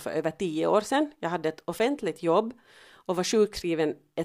för över tio år sedan. Jag hade ett offentligt jobb och var sjukskriven ett